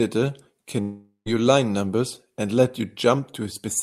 editor can you line numbers and let you jump to a specific